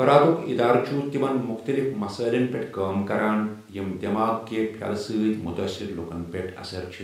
خٲراتُک اِدارٕ چُھ تِمن مُختٔلِف مسٲیِلن پٮ۪ٹھ کٲم کَران یِم دٮ۪ماغ کہِ پھٮ۪لہٕ سۭتۍ مُتٲثِر لُکن پیٚٹھ اثر چھِ